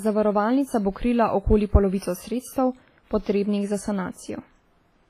Zavarovalnica bo krila okoli polovico sredstev, potrebnih za sanacijo.